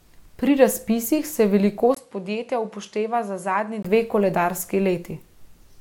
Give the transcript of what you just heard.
Pri razpisih se velikost podjetja upošteva za zadnji dve koledarski leti.